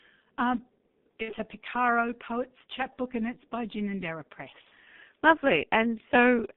Um, it's a Picaro Poets chapbook and it's by Ginninderra Press. Lovely. And so